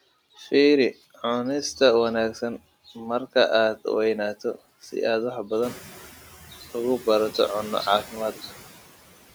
Fiiri Cunista Wanaagsan marka aad weynaato si aad wax badan uga barato cunno caafimaad leh.